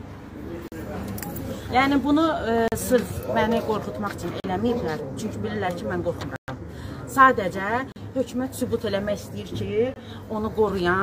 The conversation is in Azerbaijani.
Yəni bunu ə, e, sırf məni qorxutmaq üçün eləməyiblər. Çünki bilirlər ki, mən qorxmuram. Sadəcə hökumət sübut eləmək istəyir ki, onu qoruyan